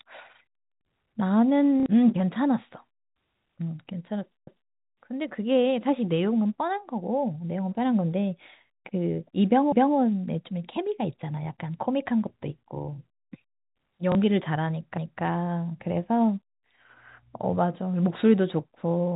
나는 음, 괜찮았어. 응, 괜찮았어. 근데 그게 사실 내용은 뻔한 거고, 내용은 뻔한 건데, 그, 이병헌의 좀 케미가 있잖아. 약간 코믹한 것도 있고, 연기를 잘하니까. 그래서, 어, 맞아. 목소리도 좋고,